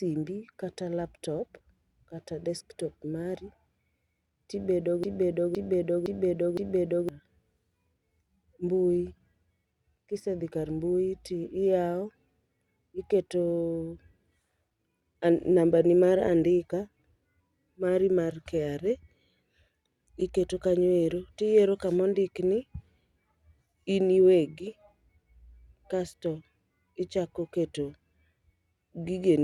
simbi kata laptop kata desktop mari tibedo mbui. Kisedhi kar mbui ti iyawo, iketo a namba ni mar andika mari mar KRA, iketo kanyoero. Tiyiero kamo ndikni in iwegi, kasto ichako keto gigeni